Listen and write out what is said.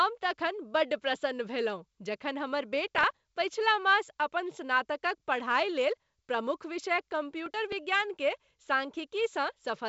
हम तखन बड्ड प्रसन्न भेलहुँ जखन हमर बेटा पछिला मास अपन स्नातकक पढ़ाइ लेल प्रमुख विषय कम्प्यूटर विज्ञानकेँ सांख्यिकीसँ